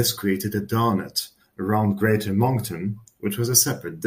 This created a "doughnut" around Greater Moncton, which was a separate